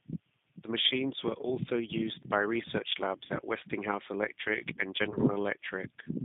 The machines were also used by research labs at Westinghouse Electric and General Electric.